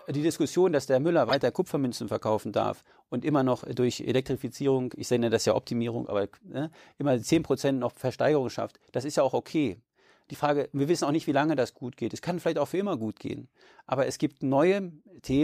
die, die, Diskussion, dass der Müller weiter Kupfermünzen verkaufen darf und immer noch durch Elektrifizierung, ich nenne das ja Optimierung, aber ne, immer zehn Prozent noch Versteigerung schafft, das ist ja auch okay. Die Frage, wir wissen auch nicht, wie lange das gut geht. Es kann vielleicht auch für immer gut gehen. Aber es gibt neue